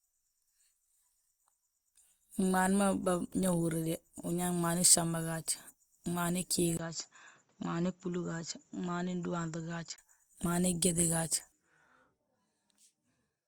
Gmaani ma ñe húrni de gmaani gsaamba gaaj, gmaan ghii gaaj, gmaani gbúlu gaaj, gmaani ndúhaanŧi gaaj, gmaani gyeti gaaj.